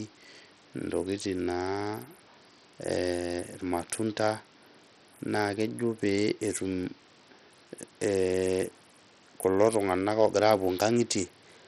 entokitin naa ilmatunda naa kejo pee etum kulo tunganak oopoito enkankitie